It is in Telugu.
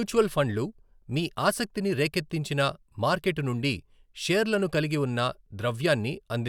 మ్యూచువల్ ఫండ్లు మీ ఆసక్తిని రేకెత్తించిన మార్కెట్ నుండి షేర్లను కలిగి ఉన్న ద్రవ్యాన్ని